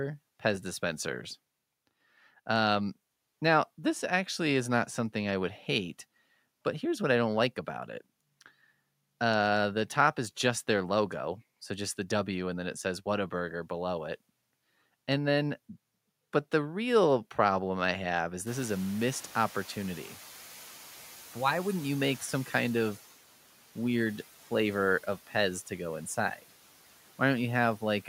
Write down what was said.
Pez dispensers. Um, now, this actually is not something I would hate, but here's what I don't like about it. Uh, the top is just their logo, so just the W and then it says Whataburger below it. And then, but the real problem I have is this is a missed opportunity. Why wouldn't you make some kind of weird flavor of Pez to go inside? Why don't you have like